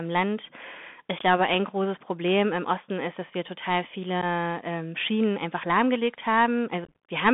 im Land. Ich glaube, ein großes Problem im Osten ist, dass wir total viele ähm, Schienen einfach lahmgelegt haben. Also wir haben